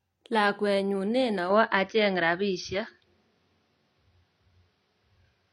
Lakwenyun nen owo acheng rabishek.